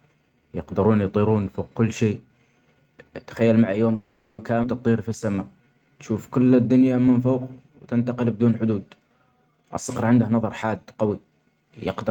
يقدرون يطيرون فوق كل شئ ، تخيل معي يوم كامل تطير في السما تشوف كل الدنيا من فوق وتنتقل بدون حدود الصقر عنده نظر حاد قوي يقدر